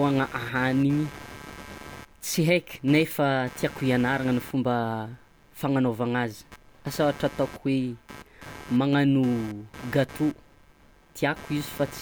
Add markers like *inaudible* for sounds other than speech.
ahanigny tsy haiky naifa tiako ny fomba *hesitation* fagnanaovagna azy, asa ohatra atako hoe magnano *hesitation* gateau, tiako izy fa tsy